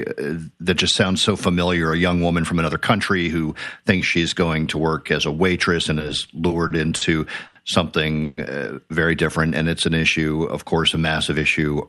uh, that just sounds so familiar. A young woman from another country who thinks she's going to work as a waitress and is lured into something uh, very different. And it's an issue, of course, a massive issue